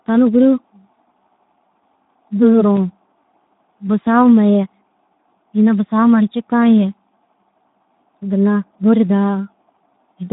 Tani Gûro duduruũ busau huma ye ini busau ma raa cikaa ye ginna buri daa